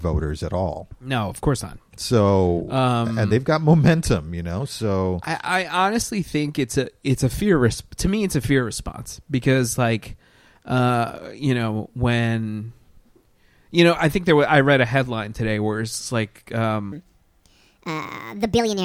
voters at all. No, of course not. So, um, and they've got momentum, you know. So, I, I honestly think it's a it's a fear. Resp- to me, it's a fear response because, like, uh, you know, when you know, I think there. Was, I read a headline today where it's like um, uh, the billionaires